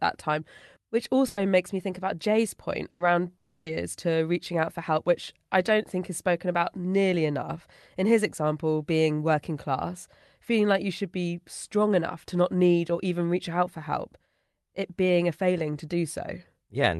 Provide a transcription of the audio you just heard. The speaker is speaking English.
that time. Which also makes me think about Jay's point around barriers to reaching out for help, which I don't think is spoken about nearly enough. In his example, being working class, feeling like you should be strong enough to not need or even reach out for help, it being a failing to do so. Yeah, and